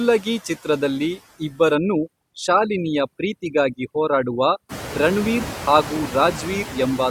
ದಿಲ್ಲಗಿ ಚಿತ್ರದಲ್ಲಿ ಇಬ್ಬರನ್ನೂ ಶಾಲಿನಿಯ ಪ್ರೀತಿಗಾಗಿ ಹೋರಾಡುವ ರಣ್ವೀರ್ ಹಾಗೂ ರಾಜ್ವೀರ್ ಎಂಬ